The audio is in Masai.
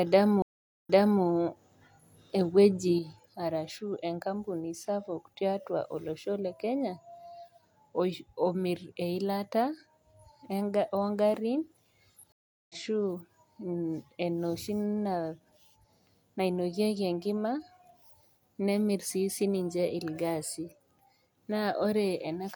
naitadamu ewueji arashu enkampuni sapuk tiatua olosho le Kenya, omir eilata oo ngarin arashu enoshi nainokieki enkima, nemir sii sininche ilgasi. Naa ore ena